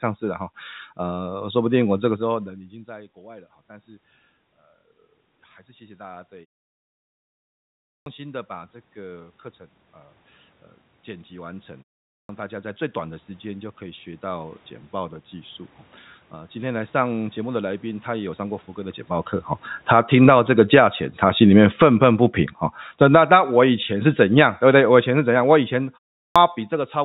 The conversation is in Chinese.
上市了哈，呃，说不定我这个时候人已经在国外了哈，但是呃。还是谢谢大家对福哥的支持啊！我们很用心的把这个课程呃呃剪辑完成哦，大家在最短的时间就可以学到剪报的技术哦。啊，今天来上节目的来宾他也有上过福哥的剪报课哈，他听到这个价钱，他心里面愤愤不平哈。那那那我以前是怎样，对不对？我以前是怎样？我以前花比这个超